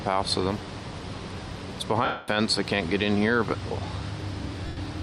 halves of them. It's behind fence, I can't get in here, but well,